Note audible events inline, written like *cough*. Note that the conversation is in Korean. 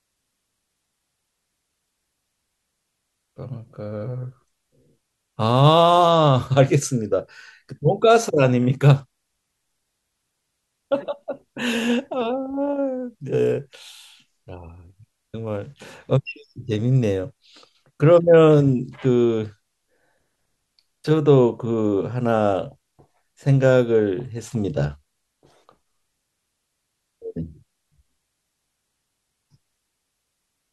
빵가 아 *laughs* 알겠습니다. 그 돈가스 아닙니까? *laughs* 아, 네. 아, 정말 어, 재밌네요. 그러면 그 저도 그 하나 생각을 했습니다.